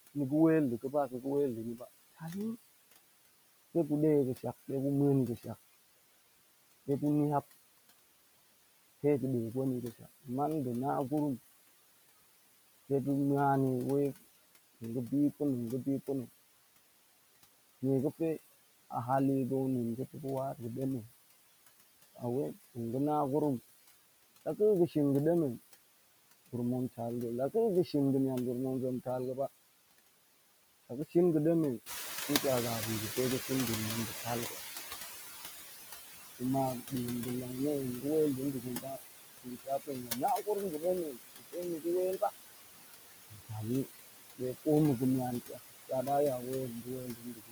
ni ga̱ wel nda̱ ga̱ ba ga̱ ga̱ wel nda̱ ni ba, tal ni de gu de i ga̱ shak de gu muen i ga̱shak da̱ gu map pe ga̱ de given i ga̱ muan i wei nga̱ bi pa̱na̱, nga̱ bi pa̱na̱ nie ga̱fe a hali ga̱ nin ga̱ ta̱ ga̱ waar ga̱ demen nga̱ na gurum, la̱ ga̱ a ga̱ shin bi ga̱ demen, gurum ontal ga̱, la̱ ga̱ a ga̱ shin bi ga̱ nian gurum tong zem tal ga̱ ba la̱ ga̱ shin ga̱ demen ga biga̱fe ga̱shin gurum tong da̱ tal ga̱. Kuma nda̱n hen ga̱ wel da̱n nda̱ gurum ba bi ga̱ sa too hen la̱ na gurum ga̱ demen ga̱fe ni ga̱ wel ba hen tal ni ɗe ko nma̱ ga ma̱ani a ntiat sa da ya wel hen ga̱ wel da̱n nda̱